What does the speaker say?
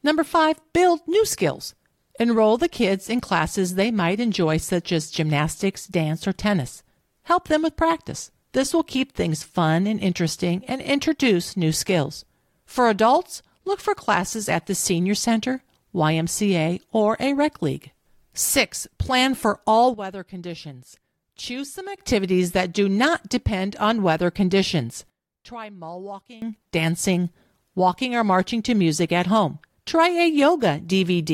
Number five, build new skills. Enroll the kids in classes they might enjoy, such as gymnastics, dance, or tennis. Help them with practice. This will keep things fun and interesting and introduce new skills. For adults, look for classes at the senior center, YMCA, or a rec league. 6. Plan for all weather conditions. Choose some activities that do not depend on weather conditions. Try mall walking, dancing, walking or marching to music at home. Try a yoga DVD